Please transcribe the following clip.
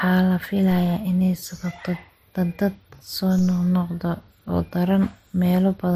la filayaa inay sababto daadad soo noqnoqda oo daran meelo badan